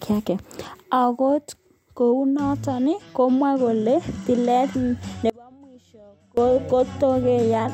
Akot kounotet kemwoe kole, tilet nibo kotokeyay ak